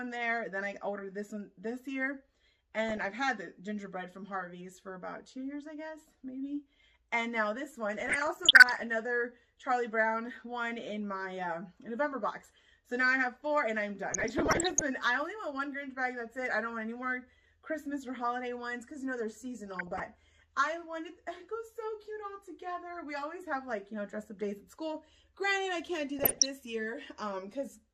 one there. Then I ordered this one this year, and I've had the gingerbread from Harvey's for about two years, I guess, maybe. And now this one, and I also got another Charlie Brown one in my uh, November box. So now I have four, and I'm done. I told my husband I only want one Grinch bag. That's it. I don't want any more Christmas or holiday ones because you know they're seasonal, but I wanted, it goes so cute all together. We always have like, you know, dress up days at school. Granted, I can't do that this year because um,